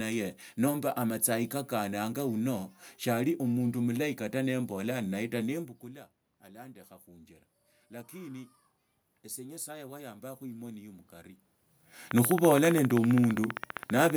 nahe nomba amatsai kakananga urio shiali omundu mulahi kata lwa embulaa nnaye ta nembukula orandekho khunjila lakini esie nyasaye wayambakho imani ya mukari ni khubola nende omundu abere